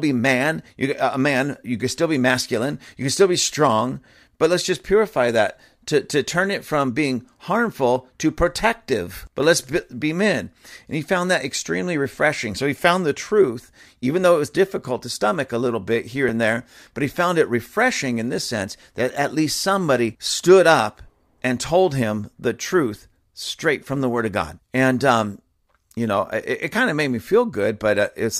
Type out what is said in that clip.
be man, you, uh, a man, you can still be masculine, you can still be strong, but let's just purify that to, to turn it from being harmful to protective. But let's be men. And he found that extremely refreshing. So he found the truth, even though it was difficult to stomach a little bit here and there, but he found it refreshing in this sense that at least somebody stood up and told him the truth straight from the Word of God. And, um, you know, it, it kind of made me feel good, but uh, it's